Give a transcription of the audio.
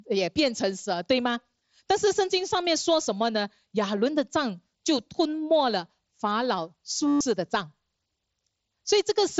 也变成蛇，对吗？但是圣经上面说什么呢？亚伦的杖就吞没了法老术士的杖。所以这个神